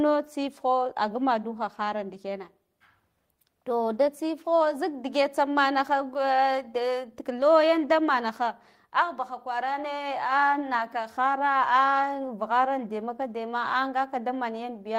tsiif ho a ngurnaduha hara ndike na to da tsiif ho zik dige tsanmana ha gwa dadd tikithau yanda munaha ah baha kwarane dah naka hara ah vughara in demakadema ah ngaka da mangan biya